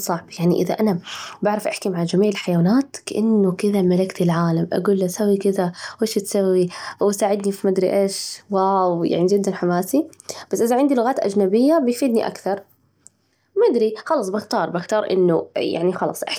صعب، يعني إذا أنا بعرف أحكي مع جميع الحيوانات، كأنه كده ملكت العالم أجول له سوي كذا، وش تسوي؟ وساعدني في مدري إيش، واو، يعني جداً حماسي، بس إذا عندي لغات أجنبية، بيفيدني أكثر، ما أدري، خلاص بختار بختار إنه يعني خلاص أحكي